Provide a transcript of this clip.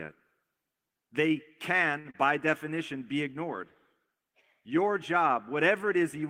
yet. They can, by definition, be ignored. Your job, whatever it is that you